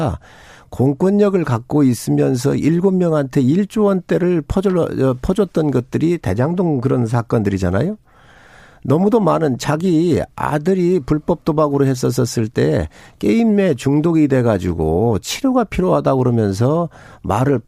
공권력을 갖고 있으면서 일곱 명한테 1조 원대를 퍼 퍼줬던 것들이 대장동 그런 사건들이잖아요. 너무도 많은 자기 아들이 불법 도박으로 했었었을 때 게임에 중독이 돼가지고 치료가 필요하다 그러면서 말을